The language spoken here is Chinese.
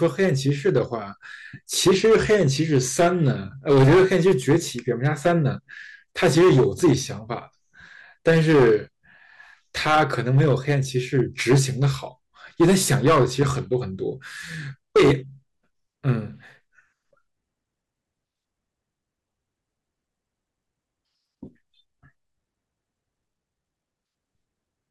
《黑暗骑士》的话，其实《黑暗骑士三》呢，呃我觉得《黑暗骑士崛起》《蝙蝠侠三》呢，他其实有自己想法的但是他可能没有《黑暗骑士》执行的好，因为他想要的其实很多很多，被嗯